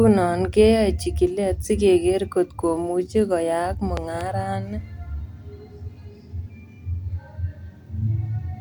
nguno kiyae chigilet sikeker kotko muchi koyayak mungaret ni.